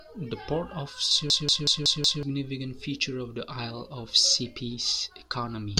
The Port of Sheerness significant feature of the Isle of Sheppey's economy.